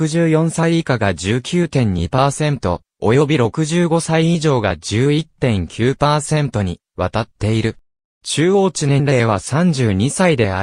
64歳以下が19.2%、及び65歳以上が11.9%に渡っている。中央値年齢は32歳であ